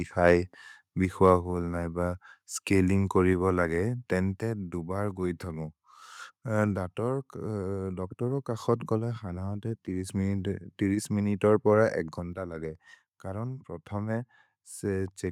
बिखै बिखुअहुल् नैब स्केल्लिन्ग् करिबो लगे, तेन् ते दुबर् गुइ थनु। दतोर् दोक्तोरो कक्सत् गोले क्सधनते मिनितोर् पोर एक् गुन्द लगे, करुन् प्रोथोमे से